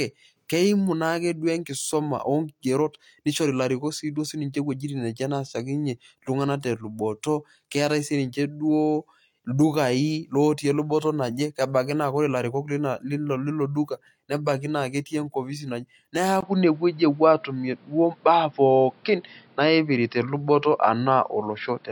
keimu naake duo enkisuma olkigerot nishori ilarikok iwuejitin enye naasiakinyie iltung'anak teluboto, keetai sininche duoo ildukai lootii eluboto naje naa ore ilarikok le luboto naje lilo duka nebaiki netii, neeku inewueji epuo aatumie duoo imbaa pookin naipirta eluboto enaa olosho